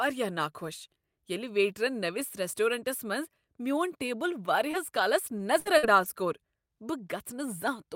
واریاہ ناخوش ییٚلہ ویٹرن نوِس ریسٹرانٹس منٛز میون ٹیبل واریاہس کالس نظر انداز کوٚر۔ بہٕ گژھہٕ نہٕ زانٛہہ